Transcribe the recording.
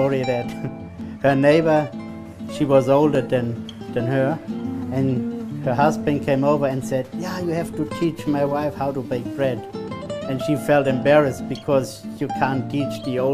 that her neighbor, she was older than, than her, and her husband came over and said, yeah, you have to teach my wife how to bake bread and she felt embarrassed because you can't teach the older